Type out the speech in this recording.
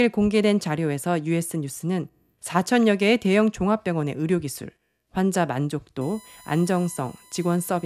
공개된 자료에서 US 뉴스는 4천여 개의 대형 종합병원의 의료기술, 환자 만족도, 안정성, 직원 서비스,